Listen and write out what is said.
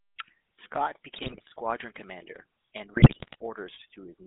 Scott becomes squadron commander and reads orders to his